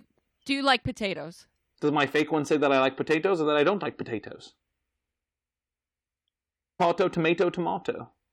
do you like potatoes? Does my fake one say that I like potatoes or that I don't like potatoes? potato, tomato, tomato.